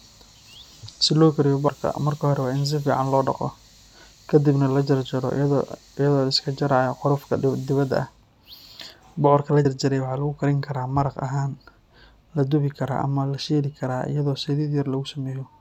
Si loo kariyo bocorka, marka hore waa in si fiican loo dhaqo, kadibna la jarjaro iyadoo la iska jarayo qolfoofka dibadda ah. Bocorka la jarjaray waxaa lagu karin karaa maraq ahaan, la dubi karaa ama la shiili karaa iyadoo saliid yar lagu sameeyo.